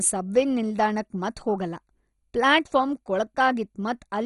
Subway ನಿಲ್ದಾಣಕ್ ಮತ್ ಹೋಗಲ್ಲ. ಫ್ಲಾಟ್ ಫಾರ್ಮ್ ಕೊಳ್ಕಾಗಿತ್, ಮತ್